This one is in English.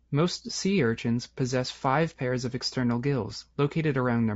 Most sea urchins possess five pairs of external gills, located around their